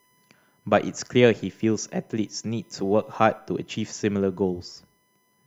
but it's clear he feels athletes need to work hard to achieve similar goals